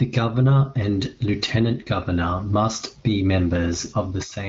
The governor and lieutenant governor must be members of the same